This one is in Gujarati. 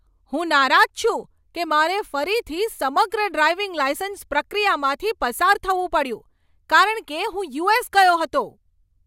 હું નારાજ છું કે મારે ફરીથી સમગ્ર ડ્રાઇવિંગ લાઇસન્સ પ્રક્રિયામાંથી પસાર થવું પડ્યું કારણ કે હું યુ.એસ. ગયો હતો.